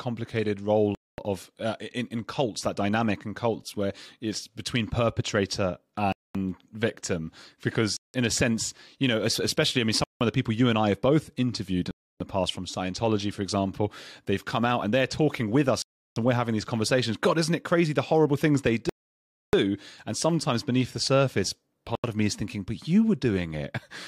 complicated role of uh, in, in cults, that dynamic in cults where it's between perpetrator and victim, because in a sense, you know, especially I mean, some of the people you and I have both interviewed in the past from Scientology, for example, they've come out and they're talking with us, and we're having these conversations. God, isn't it crazy the horrible things they do? And sometimes beneath the surface, part of me is thinking, but you were doing it,